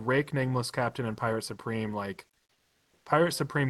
Rake, Nameless Captain, and Pirate Supreme. Like Pirate Supreme